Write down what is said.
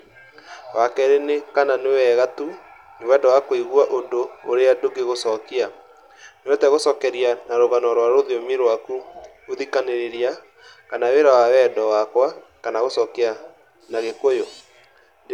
wakerĩ nĩ kana nĩ wega tu nĩ wendo wa kũigua ũndũ ũria ndũngĩgũcokia, nĩwendete gũcokeria na rũgano rwa rũthiomi rwaku gũthikanĩrĩria, kana wĩra wa wendo wakwa kana gũcokia na gĩkũyũ,